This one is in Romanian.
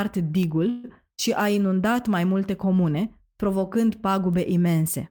digul și a inundat mai multe comune, provocând pagube imense.